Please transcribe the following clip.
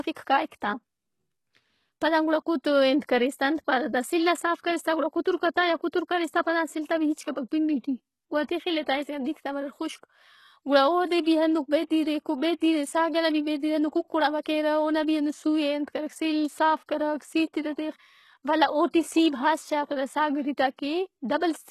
ارفک کائک تا۔ پدان گُڑا کُتُ- ئے انت کریس تا انت پارہ تا، سلاس صاف کریس تا گُڑا کتر کہ تا یا کتر کریس تا پدا سل تا ہچ بھی ہچ کپک پھنڈی ٹی۔ گڑا تِخ الّے تاایسکا انت مریر خُشک۔ گُڑا اودے بھی ہندن بیدیر ئے کُ- بیدیرئےساگ ئنا بھی بیدیر ئےہندن ککڑاآنبار کیرہ۔ اونا بھی ہندن سو ئے انت کرک سِل، صاف کرک، سیت ئے تہ تِخ۔ ولدا اوٹی سی بھاز شاغِرہ۔ ساگ بھی ٹی تہ کے ڈبل سی